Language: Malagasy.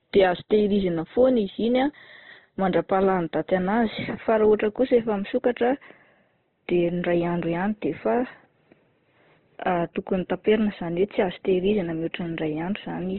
dia azo tehirizina foana izy iny ah mandrapaha lany daty an'azy fa raha ohatra kosa efa misokatra ah de indray andro ihany de efa tokony taperina izany hoe tsy azo tehirizina mihoatra ny indray andro zany